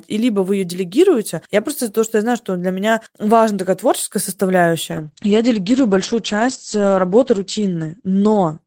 И либо вы ее делегируете. Я просто то, что я знаю, что для меня важна такая творческая составляющая. Я делегирую большую часть э, работы рутинной. Но